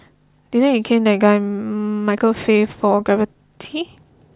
didn't you cane that guy Michael Fay for graffiti